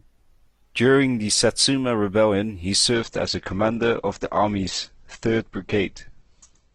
During the Satsuma Rebellion, he served as commander of the Army's Third Brigade.